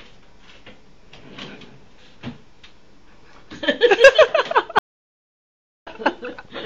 ha ha.